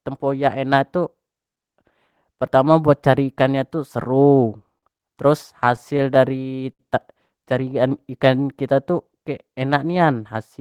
tempoyak enak itu pertamo buat cari ikan tu seru, terus hasil darti carian ikan kito tu kayak enak nian, hasil